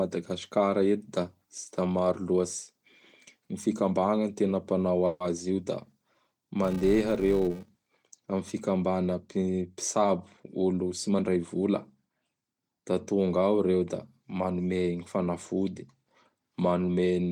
Madagasikara eto da tsy da maro loatsy. Gny fikambagna gny tena mpanao azy io; da mandeha reo am fikambagna Mpitsabo olo tsy mandray vola; da tonga ao ireo da manome gny fanafody, manome gny